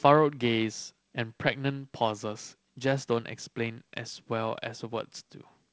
furrowed gaze and pregnant pauses just don't explain as well as words do